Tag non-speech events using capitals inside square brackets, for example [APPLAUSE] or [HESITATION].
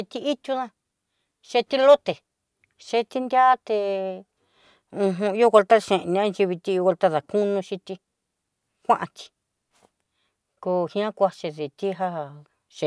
ti itu'á, chetu loté chetinriaté uj, [HESITATION] ihó vuela dakuño xhichí kuantí, kongian kuachi dé tejá